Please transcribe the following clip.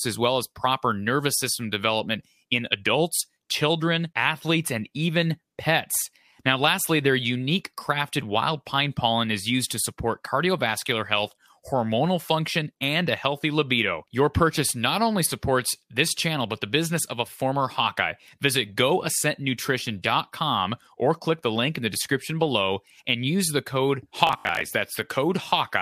as well as proper nervous system development in adults, children, athletes, and even pets. Now, lastly, their unique crafted wild pine pollen is used to support cardiovascular health, hormonal function, and a healthy libido. Your purchase not only supports this channel, but the business of a former Hawkeye. Visit goascentnutrition.com or click the link in the description below and use the code Hawkeyes. That's the code Hawkeyes